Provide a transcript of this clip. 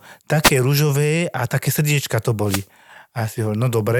také rúžové a také srdiečka to boli. A ja si hovorím, no dobré,